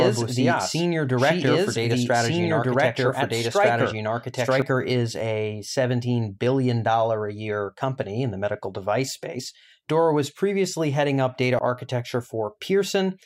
Busias. She is the Senior Director for Data Strategy and Architecture at Stryker. Stryker is a $17 billion a year company in the medical device space. Dora was previously heading up data architecture for Pearson,